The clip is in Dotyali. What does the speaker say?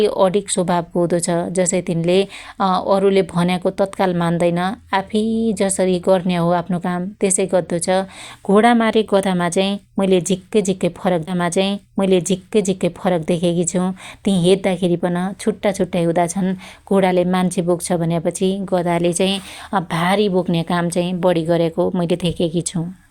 अडीक स्वभावको हुदो छ, जसै तीनले अरुले भन्याको तत्काल मान्दैन्, आफीफी जसरी गर्न्याहो आफ्नो काम त्यसरी त्यसै गद्दो छ। घोडामारे गधामा चाही मैले झीक्कै झीक्कै फरक देख्याकी छु । ती हेद्दाखेरी पन छुट्टाछुट्टै हुदाछन्, घोडाले मान्छे बोक्छ भन्यापछी गधाले चाही भारी बोक्न्या बढी गर्याको मैले धेक्याकी छु ।